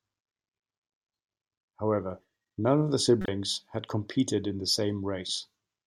However, none of the siblings had competed in the same race.